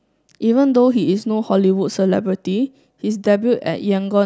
even though he is no Hollywood celebrity his debut at Yangon